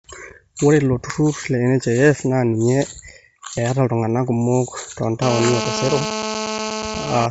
ore ilo turrur le nhif naa ninye eeta iltung'anak kumok toontaoni o tooseroi aa